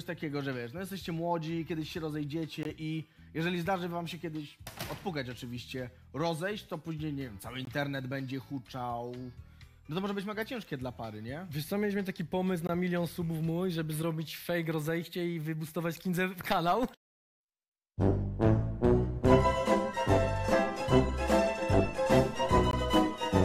takiego, że wiesz, no jesteście młodzi, kiedyś się rozejdziecie i jeżeli zdarzy wam się kiedyś, odpukać oczywiście, rozejść, to później, nie wiem, cały internet będzie huczał, no to może być mega ciężkie dla pary, nie? Wiesz co, mieliśmy taki pomysł na milion subów mój, żeby zrobić fake rozejście i wybustować Kindze w kanał.